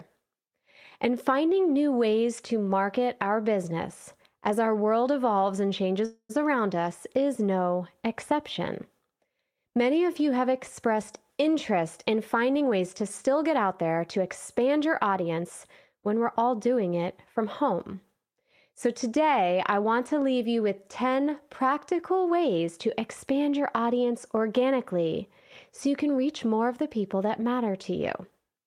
And finding new ways to market our business as our world evolves and changes around us is no exception. Many of you have expressed interest in finding ways to still get out there to expand your audience when we're all doing it from home. So, today I want to leave you with 10 practical ways to expand your audience organically so you can reach more of the people that matter to you